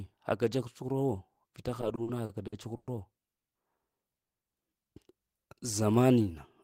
Ha ka dzaha cuhura wo, vita hadu na haka da cuhura wo. Zamani na